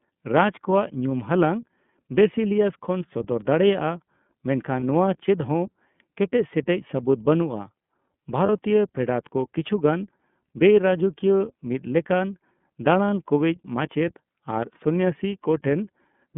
ᱨᱟᱡᱽ ᱠᱚᱣᱟᱜ ᱧᱩᱢ ᱦᱟᱞᱟᱝ ᱵᱮᱥᱤᱞᱤᱭᱟᱥ ᱠᱷᱚᱱᱮ ᱥᱚᱫᱚᱨ ᱫᱟᱲᱮᱭᱟᱜᱼᱟ, ᱢᱮᱱᱠᱷᱟᱱ ᱱᱚᱣᱟ ᱪᱮᱫᱦᱚ ᱠᱮᱴᱮᱡ ᱥᱮᱴᱮᱡ ᱥᱟᱹᱵᱩᱫ ᱵᱟᱹᱱᱩᱜᱼᱟ, ᱵᱷᱟᱨᱚᱛᱤᱭᱟᱹ ᱯᱷᱮᱰᱟᱛᱠᱚ ᱠᱤᱪᱷᱩᱜᱟᱱ ᱵᱮᱼᱨᱟᱡᱚᱠᱤᱭᱟᱹ, ᱢᱤᱫ ᱞᱮᱠᱟᱱ ᱫᱟᱲᱟᱱ ᱠᱚᱣᱤᱡᱽ ᱢᱟᱪᱮᱫ ᱟᱨ ᱥᱚᱱᱱᱭᱟᱥᱤ ᱠᱚ ᱴᱷᱮᱱ